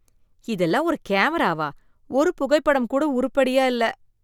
இதெல்லாம் ஒரு கேமராவா? ஒரு புகைப்படம் கூட உறுப்படியா இல்ல.